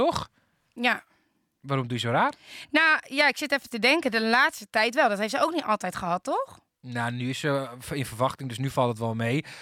toch? Ja. Waarom doe je zo raar? Nou ja, ik zit even te denken. De laatste tijd wel. Dat heeft ze ook niet altijd gehad, toch? Nou, nu is ze in verwachting, dus nu valt het wel mee.